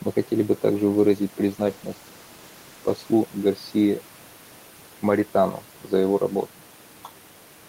Мы хотели бы также выразить признательность послу Гарсие Моритану за его работу.